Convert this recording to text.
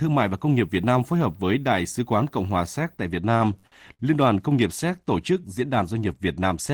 Thương mại và Công nghiệp Việt Nam phối hợp với Đại sứ quán Cộng hòa Séc tại Việt Nam, Liên đoàn Công nghiệp Séc tổ chức diễn đàn doanh nghiệp Việt Nam Séc.